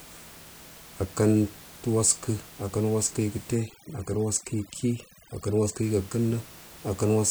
akkan waskə akkan waskəyu gətte akkan waskəyu kii akkan waskəyu gakənnə akkan